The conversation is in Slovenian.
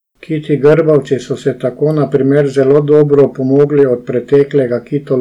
Kiti grbavci so se tako na primer zelo dobro opomogli od preteklega